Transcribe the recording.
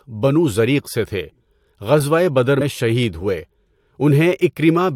بنو زریق سے تھے۔ غزوۂ بدر میں شہید ہوئے۔ انہیں عِكرِمہ